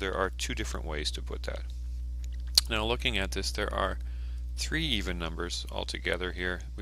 there are two different ways to put that. Now looking at this, there are three even numbers altogether here. We